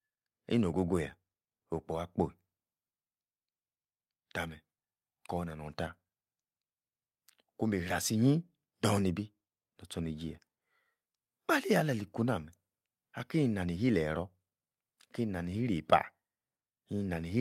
ino'h-go-go yah, okpo akpoi tah-meh kor-nah norn-tah, kunbi-sri asi-nyi dor-nbi nor tchor-neijei-yah maeiyi anah ali-kuna-meh, aki-nah ni-hili-error ki na-ni hiri-eipa, hin-nani